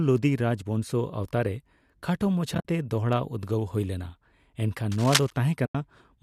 ᱞᱳᱫᱤ ᱨᱟᱡᱽᱵᱚᱝᱥᱚ ᱟᱣᱛᱟᱨᱮ ᱠᱷᱟᱴᱚ ᱢᱟᱪᱷᱟᱛᱮ ᱫᱚᱦᱲᱟ ᱩᱫᱜᱟᱹᱣ ᱦᱳᱭ ᱞᱮᱱᱟ ᱮᱱᱠᱷᱟᱱ ᱱᱚᱣᱟ ᱫᱚ ᱛᱟᱦᱮᱸ ᱠᱟᱱᱟ